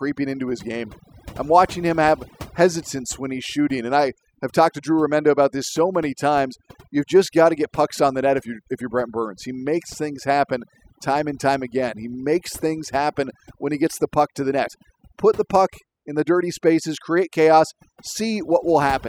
creeping into his game. I'm watching him have hesitance when he's shooting, and I have talked to Drew Remenda about this so many times. You've just got to get pucks on the net if you if you're Brent Burns. He makes things happen time and time again. He makes things happen when he gets the puck to the net. Put the puck in the dirty spaces, create chaos, see what will happen.